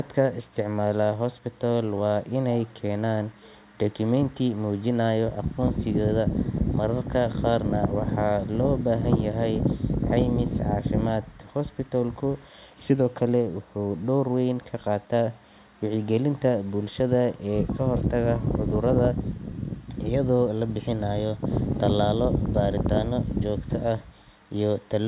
Dadka isticmaala hospital waa inay keenaan dukumenti muujinaya aqoonsigooda, mararka qaarna waxaa loo baahan yahay caymis caafimaad. Hospital-ku sidoo kale wuxuu door weyn ka qaataa wacyigelinta bulshada ee ka hortagga cudurrada iyadoo la bixinayo talaalo, baaritaanno joogto ah iyo